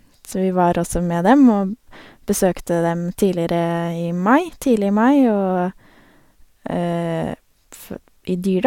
Så vi var også med dem og besøkte dem tidligere i mai tidlig i mai og pfå i Dyrdal.